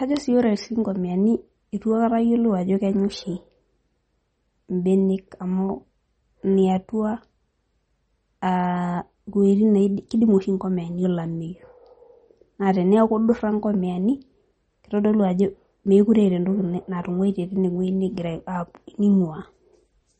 kajo sii ore sii inkomiyani itu aikata ayiolou ajo kenya oshi imbenek amu iniatua uh iwuejitin neid keidimu oshi inkomiyani olameyu naa teniaku idurra inkomiyani kitodolu ajo mekure eeta entoki natung'uaitie tinewueji negira ap ning'ua